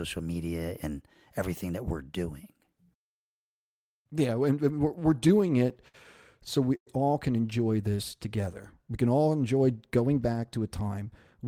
social media and everything that we're doing. Yeah, and we're doing it so we all can enjoy this together. We can all enjoy going back to a time